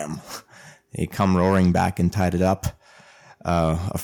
They come roaring back and tied it up. Uh, a